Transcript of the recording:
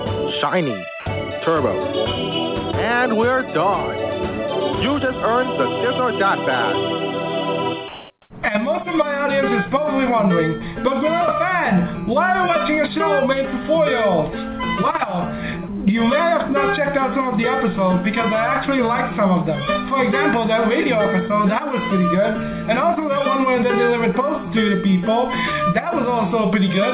Shiny, Turbo, and we're done. You just earned the This or That badge. And most of my audience is probably wondering, but we're not a fan. Why are you watching a show made for four-year-olds? Wow out some of the episodes because I actually liked some of them. For example, that radio episode, that was pretty good. And also that one where they delivered posts to the people, that was also pretty good.